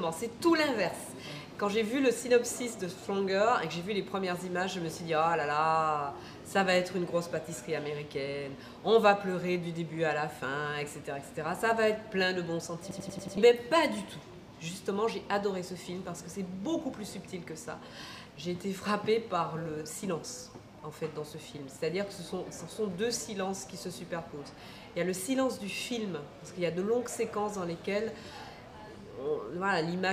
c'est tout l'inverse. Quand j'ai vu le synopsis de Stronger et que j'ai vu les premières images, je me suis dit, oh là là, ça va être une grosse pâtisserie américaine, on va pleurer du début à la fin, etc. etc. Ça va être plein de bons sentiments. eh bien pas du tout. Justement, j'ai adoré ce film parce que c'est beaucoup plus subtil que ça. J'ai été frappée par le silence, en fait, dans ce film. C'est-à-dire que ce ce sont deux silences qui se superposent. Il y a le silence du film, parce qu'il y a de longues séquences dans lesquelles euh, l'image